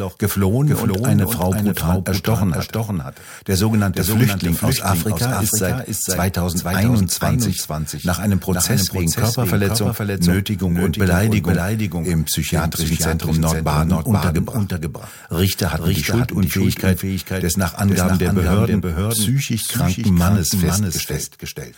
geflohen und eine Frau brutal erstochen hatte. Der sogenannte Flüchtling aus Afrika ist seit 2021 nach einem Prozess wegen Körperverletzung, Nötigung und Beleidigung im Psychiatrischen Zentrum Nordbaden untergebracht. Richter hatten die Schuldunfähigkeit des nach Angaben der Behörden psychisch kranken Mannes festgestellt.